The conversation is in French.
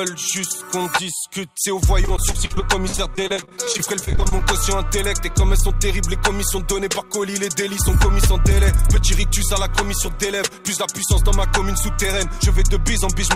veulent juste qu'on discute C'est au voyant, on surcycle le commissaire délègue Chiffre élevé comme mon quotient intellect Et comme elles sont terribles, les commissions données par colis Les délits sont commis sans délai, petit rictus à la commission d'élèves Plus la puissance dans ma commune souterraine Je vais de bise en bise, je